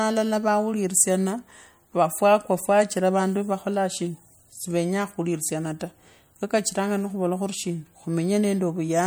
hala vaawuvirisyana vaa fwa kwa faachira vandu vakhola shina sivenyaa khuosyana ta kho niko kachirange nikhuvola khuri khumenye nende ovuyanzi